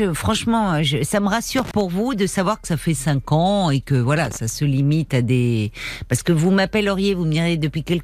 je, franchement, ça me rassure pour vous de savoir que ça fait cinq ans et que voilà, ça se limite à des. Parce que vous m'appelleriez, vous me direz, depuis quelques